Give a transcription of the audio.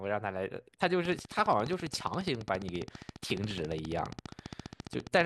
后让它来，它就是它好像就是强行把你给停止了一样，就但